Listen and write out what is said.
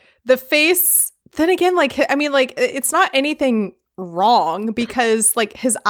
the face, then again, like, I mean, like, it's not anything wrong because, like, his